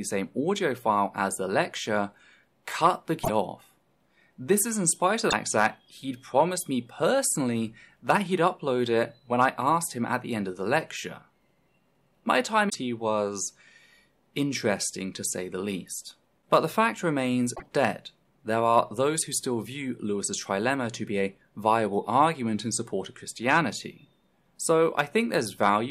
same audio file as the lecture, cut the off. This is in spite of fact that he'd promised me personally that he'd upload it when I asked him at the end of the lecture. My time was interesting to say the least. But the fact remains not dead. There are those who still view Lewis's trilemma to be a viable argument in support of Christianity. So I think there's value